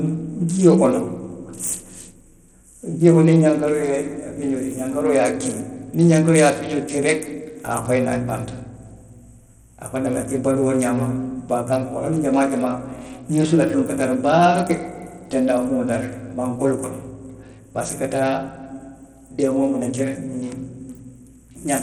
jio kono. jio kono, niŋ ňankaroo ye a feňoo je, ňankaroo ye a kiŋ. niŋ ňankaroo ye a feňoo kiŋ, reki, a ye a fayi naŋ banta. A fanaŋ, a ka baluu wo le ňaama baa kankuŋo la. hani jamaa jamaa, ňiŋ sula fiŋolu ka tara baake tendaa kuw daala, mankoolu kono. parisiko, a ka taa deemoo ke la, ňiŋ, ňankari